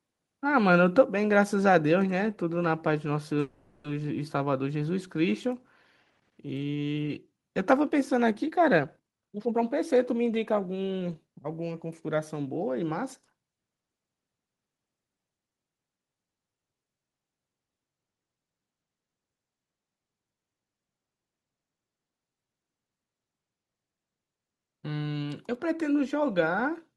Ah, mano, eu tô bem, graças a Deus, né? Tudo na paz do nosso Je- Salvador Jesus Cristo. E eu tava pensando aqui, cara, vou comprar um PC, tu me indica algum, alguma configuração boa e massa? Hum, eu pretendo jogar,